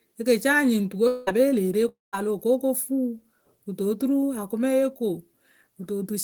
Eke ce a nyɩŋ tuwe paape e lee re o loh ko o ko fuu wǝ. Kɨto oturu akʊmeye ko. Kɨto wutusiekpǝ